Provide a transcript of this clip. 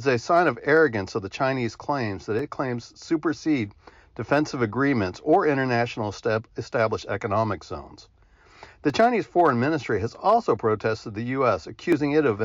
a sign of arrogance of the Chinese claims that it claims supersede defensive agreements or international established economic zones. The Chinese Foreign Ministry has also protested the U.S., accusing it of